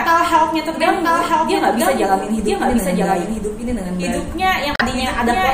mental health-nya terganggu dia nggak bisa jalanin hidup ini dengan baik hidupnya yang tadinya ada